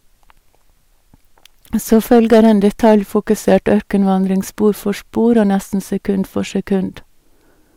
Så følger en detaljfokusert ørkenvandring spor for spor, og nesten sekund for sekund.